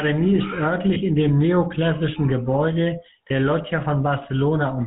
Akademie ist örtlich in dem neoklassischen Gebäude der Llotja von Barcelona